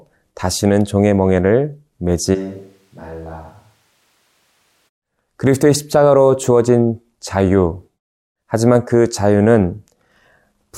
다시는 종의 멍에를 매지 말라. 그리스도의 십자가로 주어진 자유. 하지만 그 자유는